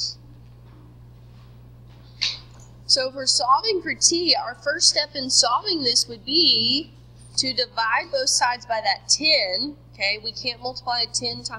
So if we're solving for t, our first step in solving this would be to divide both sides by that 10. Okay, we can't multiply 10 times